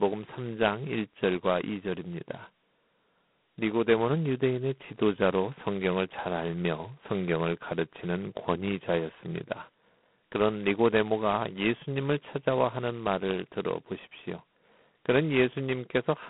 3장 1절과 2절입니다. 니고데모는 유대인의 지도자로 성경을 잘 알며 성경을 가르치는 권위자였습니다. 그런 니고데모가 예수님을 찾아와 하는 말을 들어보십시오. 그는 예수님께서